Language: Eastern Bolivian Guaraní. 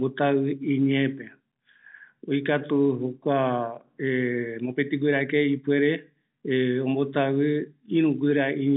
ombotavɨ ïñeepe, guirake oikatu ombotavɨ